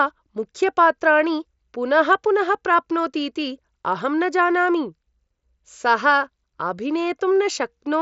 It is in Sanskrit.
मुख्यपात्राणि पुनः पुनः प्राप्नोतीति अहं न जानामि। सः अभिनेतुं न